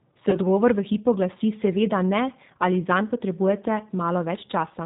Se odgovor v hipu glasi seveda ne ali zanj potrebujete malo več časa?